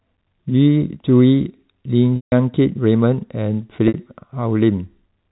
Yu Zhuye Lim Siang Keat Raymond and Philip Hoalim